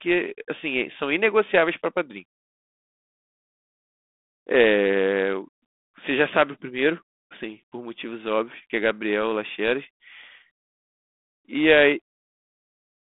que assim, são inegociáveis para padrinho. É, você já sabe o primeiro, assim, por motivos óbvios, que é Gabriel Lacheres. E aí,